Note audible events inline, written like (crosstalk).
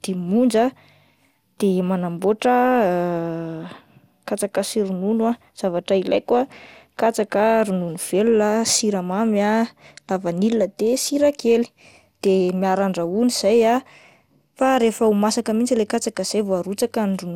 dimy monja de manaboatra (hesitation) katsaka sy ronono ah, zavatra ilaiko ah: katsaka, ronono velona, siramamy ah, lavanila de sira kely, de miara-andrahoana izay ah fa rehefa ho masaka mihintsy ilay katsaka izay vao arotsaka ny